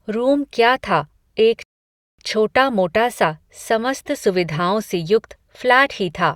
room क्या था, एक छोटा मोटा सा, समस्त सुविधाओं से युक्त, फ़्लैट ही था